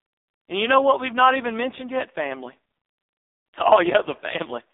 And you know what we've not even mentioned yet? Family. Oh, yeah, the family.